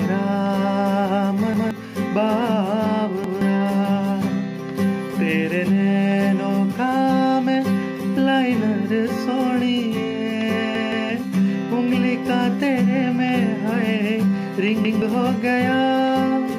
मेरा मन बावरा तेरे नैनों का मैं लाइनर सोनी उंगली का तेरे में रिंग हो गया